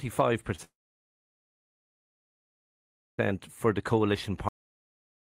five percent percent for the coalition